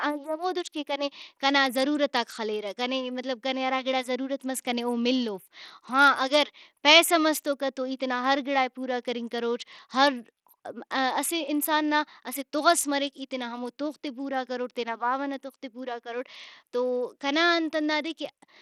ای ہمودُٹ کہ کنے کنا ضرورتاک خلیرہ کنے مطلب کنے ہرا گڑا ضرورت مس کنے او ملو ہاں اگر پیسہ مس تو کنتو ای تینا ہر گڑائے پورا کرنگ کروٹ ہر اسہ انسان نا اسہ تُغ ئس مریک ای تینا ہمو تُغ تے پورا کروٹ تینا باوہ نا تُغ تے پورا کروٹ تو کنا انت ہندادے کہ